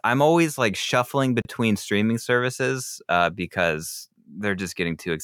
I'm always like shuffling between streaming services uh, because they're just getting too